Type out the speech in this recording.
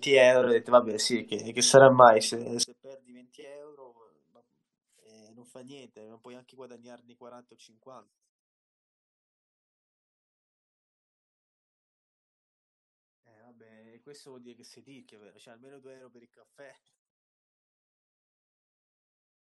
euro e detto, vabbè, sì, che, che sarà mai se, se perdi 20 euro, ma- eh, non fa niente, non puoi anche guadagnarne 40 o 50. Eh, vabbè, questo vuol dire che sei ricco, vero? Cioè, almeno 2 euro per il caffè.